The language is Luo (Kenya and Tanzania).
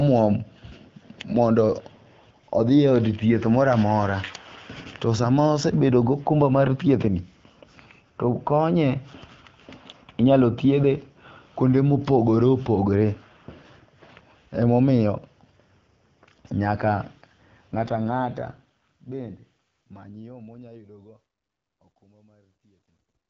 omuom mondo othi od thieth mora mora, to sama osebet gi okumba mar thiethni to konye inyalo thiethe kuonde ma opogore opogore, ema omiyo nyaka nga'ta nga'ta bende omany yo ma onyalo yudogo okumba mar thiethni.